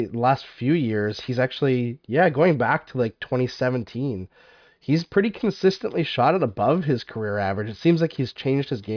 last few years he's actually yeah going back to like 2017, he's pretty consistently shot at above his career average. It seems like he's changed his game